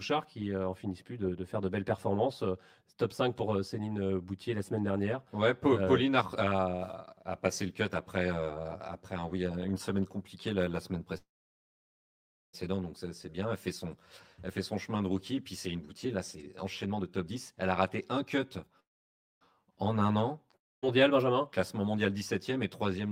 qui en finissent plus de, faire de belles performances. Top 5 pour Céline Boutier la semaine dernière. Ouais, Pauline a, passé le cut après, après un, une semaine compliquée la, semaine précédente, donc c'est bien. Elle fait, son, elle fait son chemin de rookie. Puis Céline Boutier, là, c'est enchaînement de top 10. Elle a raté un cut en un an. mondial, Benjamin Classement mondial 17e et 3e